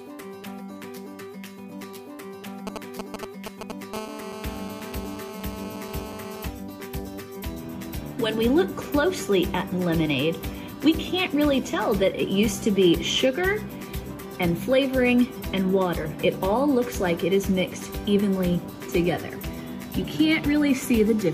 When we look closely at the lemonade, we can't really tell that it used to be sugar and flavoring and water. It all looks like it is mixed evenly together. You can't really see the